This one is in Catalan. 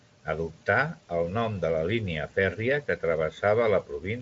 Adoptà el nom de la línia fèrria que travessava la província